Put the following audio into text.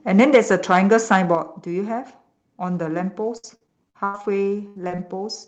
and then there's a triangle signboard do you have on the lamppost halfway lamppost